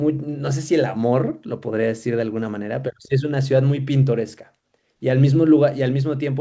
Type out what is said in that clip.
muy- no sé si el amor, lo podría decir de alguna manera, pero sí es una ciudad muy pintoresca. Y al mismo lugar, y al mismo tiempo